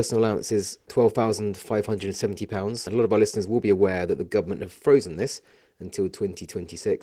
personal allowance is £12,570. A lot of our listeners will be aware that the government have frozen this until 2026